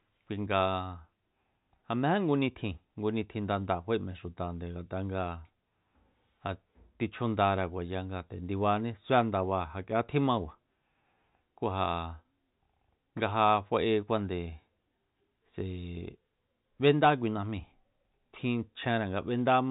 kui nga ja mejé ngu nitjin meje ngu nitjin nda nda fae m'e xuta ngat'a nga ja ti chjundara kuaya nga nde ndibaní sué ndaba ja k'ia tjimá kua ku ja nga ja fa'ekuande s'ae b'enda kui najmi tjin chjenre nga b'endama